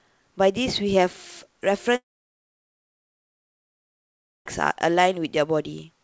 by this we have reference legs are aligned with your body